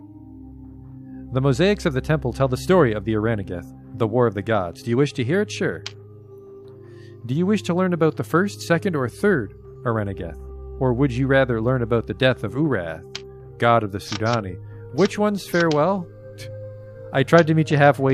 The mosaics of the temple tell the story of the Aranageth. The War of the Gods. Do you wish to hear it? Sure. Do you wish to learn about the first, second, or third Aranageth? Or would you rather learn about the death of Urath, god of the Sudani? Which one's farewell? I tried to meet you halfway,